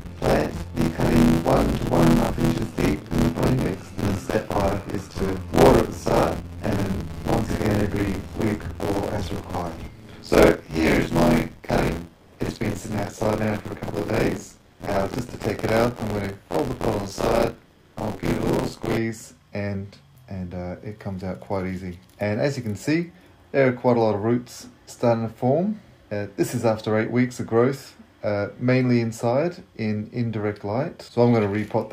plant the cutting one to one and a half inches deep in the potting mix. And then step five is to water at the start and then once again every week or as required. So here is my cutting. It's been sitting outside now for a couple of days. Now just to take it out, I'm going to hold the pot on the side, I'll give it a little squeeze and and uh, it comes out quite easy. And as you can see, there are quite a lot of roots starting to form. Uh, this is after eight weeks of growth, uh, mainly inside in indirect light. So I'm going to repot